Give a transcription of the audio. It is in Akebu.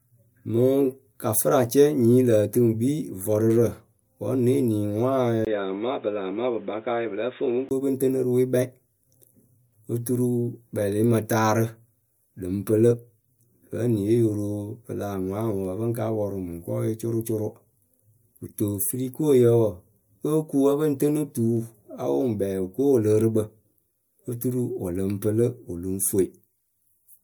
Mɨŋ kafɨracɛ nyii lǝǝ tɨ ŋ kpii vɔrʊrǝ, wǝ́ ne eniŋŋwaa yǝ yaa ma, pɨ laa maa pɨ kpaka yɨ. pɨ lǝ́ǝ fɨ pɨ ŋ ko pɨ ŋ tɨnɨ rɨ we kpɛ Oturu kpɛlɩ ŋ mɨ taarɨ Lɨŋ pɨlɨ, vǝ́ eniye yo ro pɨ lah ŋwaa ŋwʊ wɔɔ, pɨ ŋ ka pɔrʊ ŋwʊ mɨŋkɔɔwe cʊrʊcʊrʊ Kɨto fɨrikoyǝ wǝ, lóo ku ǝ pɨ ŋ tɨnɨ tuu a wɨ ŋ kpɛɛ wɨ ko wɨlɨɨrɨkpǝ Oturu wɨ lɨŋ pɨlɨ, wɨ lɨŋ fwe.